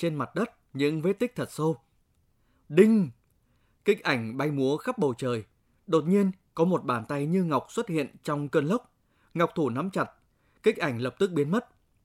trên mặt đất những vết tích thật sâu. Đinh! Kích ảnh bay múa khắp bầu trời, Đột nhiên, có một bàn tay như ngọc xuất hiện trong cơn lốc. Ngọc thủ nắm chặt, kích ảnh lập tức biến mất.